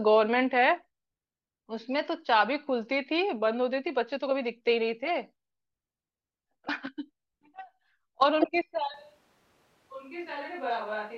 government है उसमें तो चाबी खुलती थी बंद होती थी बच्चे तो कभी दिखते ही नहीं थे और उनकी सैलरी उनकी सैलरी बराबर आती